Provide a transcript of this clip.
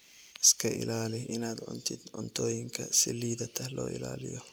Iska ilaali inaad cuntid cuntooyinka si liidata loo ilaaliyo.